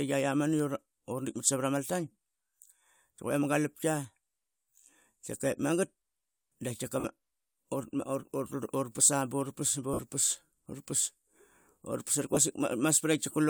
variqia amanu lama galapia. Dip magat dakatkika, urpasa burpas burpas burpas iarat quasile maspat tkika